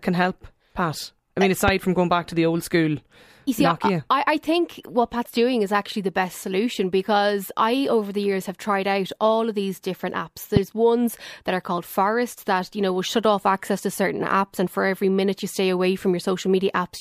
can help, Pat? I mean, aside from going back to the old school. You see, Nokia. I, I think what Pat's doing is actually the best solution because I, over the years, have tried out all of these different apps. There's ones that are called Forest that, you know, will shut off access to certain apps. And for every minute you stay away from your social media apps,